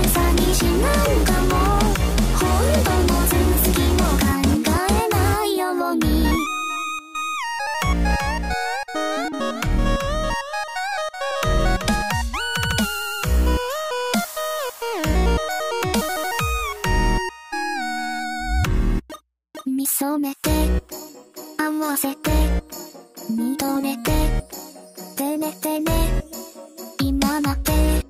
染めて合わせて認めててめてね今まで